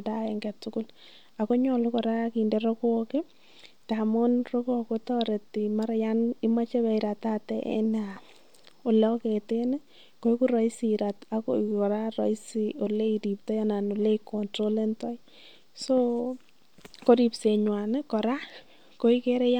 oldo agenge tugul, ago nyolu kora kinde rogook tamun rogook kotoreti mara yon imoche ibeiratate en ole ageten koigu rohisi irat ak koik kora rohiisi ole iriptoi anan ole icontrolendoi. So ko ripsenywan kora ko igere